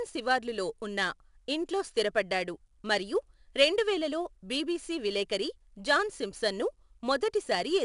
శివార్లులో ఉన్న ఇంట్లో స్థిరపడ్డాడు మరియు రెండువేలలో బిబిసి విలేఖరి జాన్ సింప్సన్ను మొదటిసారి